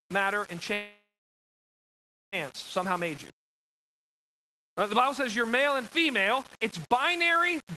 matter, and chance somehow made you. Uh, the Bible says you're male and female. It's binary,